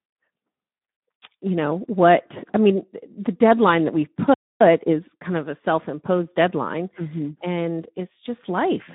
you know what i mean the deadline that we've put is kind of a self-imposed deadline mm-hmm. and it's just life